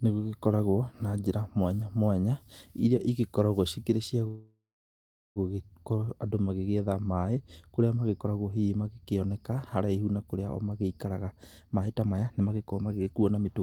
Nĩ gũgĩkoragwo na njĩra mwanya mwanyamwanya iria igĩkoragwo cikĩrĩ ciagũkorwo andũ magĩetha maĩ kũrĩa magĩkoragwo hihi makĩoneka haraihu na kũrĩa o magĩikaraga. Maĩĩ ta maya nĩ magĩkoragwo magĩkuo na mĩtũngi